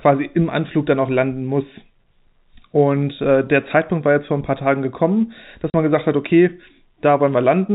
quasi im Anflug dann auch landen muss. Und äh, der Zeitpunkt war jetzt vor ein paar Tagen gekommen, dass man gesagt hat, okay, da wollen wir landen.